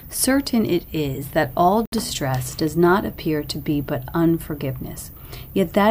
Certain it is that all distress does not appear to be but unforgiveness. Yet that